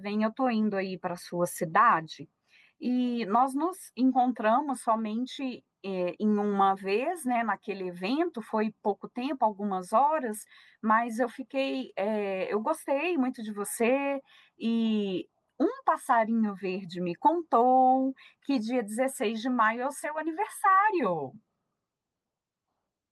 vem eu estou indo aí para sua cidade e nós nos encontramos somente eh, em uma vez, né? Naquele evento foi pouco tempo, algumas horas, mas eu fiquei, eh, eu gostei muito de você e um passarinho verde me contou que dia 16 de maio é o seu aniversário.